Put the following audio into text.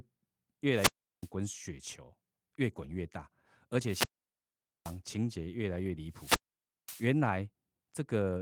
越滚雪球，越滚越大，而且情节越来越离原来这个